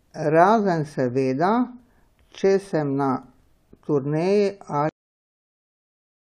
Razen, seveda, če sem na turneji